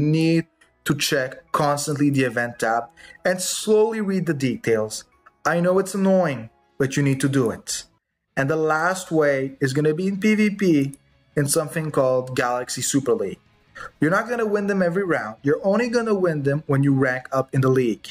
need to check constantly the event tab and slowly read the details. I know it's annoying, but you need to do it. And the last way is going to be in PvP in something called Galaxy Super League. You're not going to win them every round. You're only going to win them when you rank up in the league.